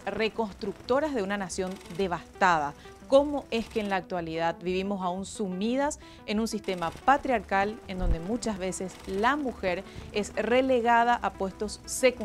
reconstructoras de una nación devastada cómo es que en la actualidad vivimos aún sumidas en un sistema patriarcal en donde muchas veces la mujer es relegada a puestos